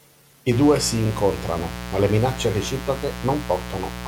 I due si incontrano, ma le minacce reciproche non portano a